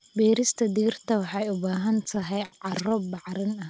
Beerista digirta waxay u baahan tahay carro bacrin ah.